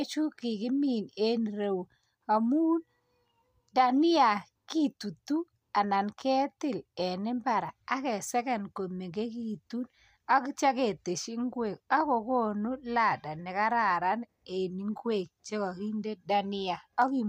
kikimin en reo amu dhania kitutu anan ketil en mbar akeseken komengechitu atcha ketesyi ngwek akokonu ladha nekararan en ngwek chekakinde dhania